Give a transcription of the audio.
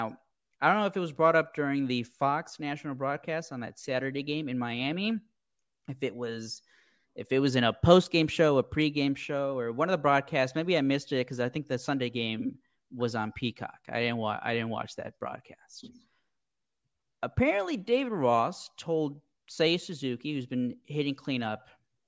Now, I don't know if it was brought up during the Fox national broadcast on that Saturday game in Miami, if it was if it was in a post game show, a pre game show, or one of the broadcasts. Maybe I missed it because I think the Sunday game was on Peacock. I didn't watch. I didn't watch that broadcast. Apparently, David Ross told Seiya Suzuki, who's been hitting cleanup,